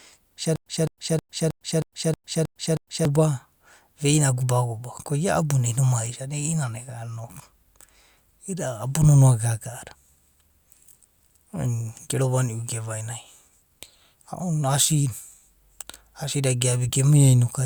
isada veina gubaguba ko iainana unaisania i’idada abu nonoa gaga. A’anana gero vaniu gevainai. Aonani. asida gemai gemi a noku